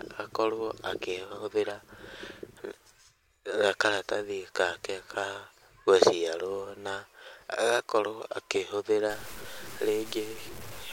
akorwo akĩhũthĩra karatathi gake ga gũciarwo na agakorwo akĩhũthĩra rĩngĩ